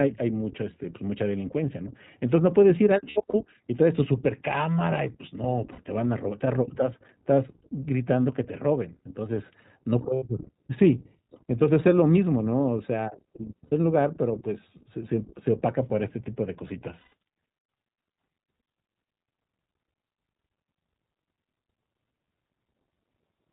hay, hay mucho, este, pues, mucha delincuencia, ¿no? Entonces no puedes ir al Chopo y traes tu supercámara y pues no, porque te van a robar, te ro- estás- estás gritando que te roben. Entonces no puedes. pues, Sí, entonces es lo mismo, ¿no? O sea, buen lugar, pero pues se, se- se opaca por este tipo de cositas.